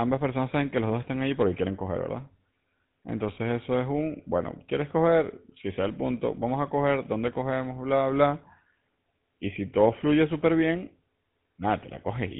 ambas personas saben que los dos están ahí porque quieren coger, ¿verdad? Entonces eso es un, bueno, ¿quieres coger? Si sea el punto, vamos a coger, ¿dónde cogemos? Bla, bla. Y si todo fluye súper bien, nada, te la coges y